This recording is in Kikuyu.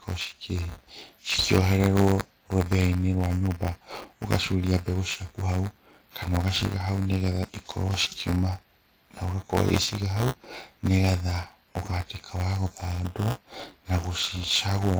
cingĩkorwo cikĩohererwo rũthĩa-inĩ rwa nyũmba. Ũgacuria mbegũ ciaku hau kana ũgaciga hau nĩ getha cikorwo cikĩũma, na ũgakorwo ũgĩciga hau nĩ getha ũgatuĩka wa gũcithandũra na gũcicagũra